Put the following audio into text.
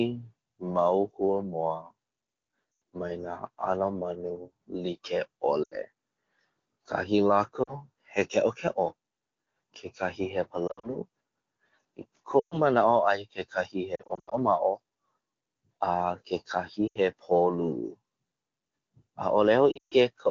mau huamoa mai nā ʻano manu like ʻole. Kekahi lākou he keʻokeʻo, kekahi he palaunu, i koʻu manaʻo aia kekahi he ʻōmaʻomaʻo, a kekahi he polū. ʻAʻole au ʻike ka